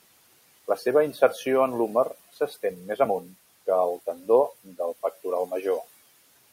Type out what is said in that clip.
La seva inserció en l'húmer s'estén més amunt que el tendó del pectoral major.